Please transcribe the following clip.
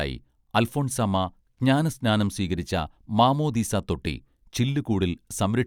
അൽഫോൻസാമ്മ ജ്ഞാനസ്നാനം സ്വീകരിച്ച മാമോദീസതൊട്ടി ചില്ലുകൂടിൽ